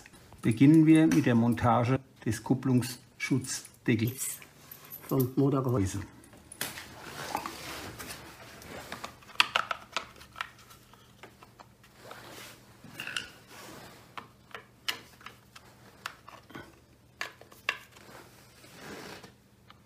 Beginnen wir mit der Montage des Kupplungsschutzdeckels vom Motorgehäuse.